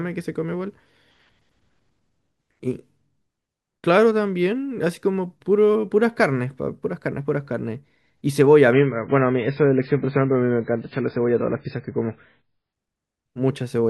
que se come igual. Y claro, también, así como puro, puras carnes, pa- puras carnes, puras carnes. Y cebolla, a mí, me- bueno, a mí eso es elección personal, pero a mí me encanta echarle cebolla a todas las pizzas que como. Mucha